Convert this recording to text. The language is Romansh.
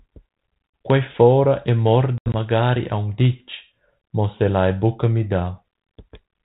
Quei fora e morda magari aunc ditg, mo selai buca midar.